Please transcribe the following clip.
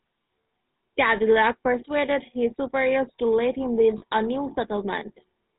Cadillac persuaded his superiors to let him build a new settlement.